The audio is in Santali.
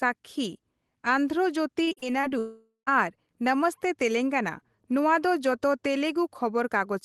ᱥᱟᱠᱠᱷᱤ, ᱟᱱᱫᱷᱨᱚ ᱡᱳᱛᱤ ᱮᱱᱟᱰᱩ ᱟᱨ ᱱᱚᱢᱚᱥᱛᱮ ᱛᱮᱞᱮᱝᱜᱚᱱᱟ, ᱱᱚᱣᱟ ᱫᱚ ᱡᱚᱛᱚ ᱛᱮᱞᱮᱜᱩ ᱠᱷᱚᱵᱚᱨ ᱠᱟᱜᱚᱡᱽ